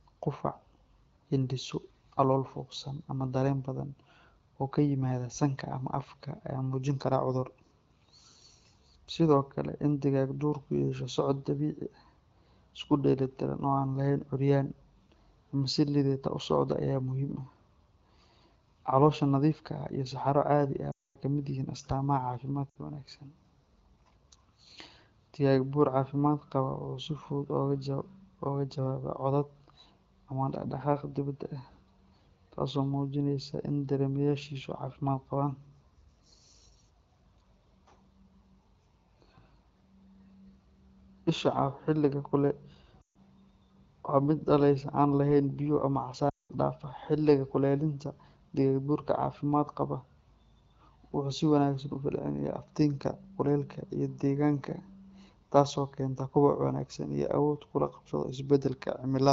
Qufac, hindhiso, calool fuuqsan ama dareere badan oo ka yimaada sanka ama afka ayaa muujin kara cudur. Sidoo kale, in digaagduurku yeesho socod dabiici ah, isku dheelitiran oo aan lahayn curyaan ama si liidata u socda ayaa muhim ah. Caloosha nadiifka ah iyo saxaro caadi ah ka mid yihiin astaamaha caafimaadka wanaagsan. Digaagduur caafimaad qaba wuxuu si fudud uga jawaabaa codad ama dhaqdhaqaaq dibadda ah, taas oo muujinaysa in dareemayaashiisu caafimaad qabaan. Isha caafimaad qabta waa mid dhalaalaysa, aan lahayn biyo ama casaan dhaaf ah. Xiliga kulaylinta, digaagduurka caafimaad qaba wuxuu si wanaagsan uga falcelinayaa iftiinka, kulaylka iyo deegaanka, taas oo keenta koboc wanaagsan iyo awood uu kula qabsado isbeddelka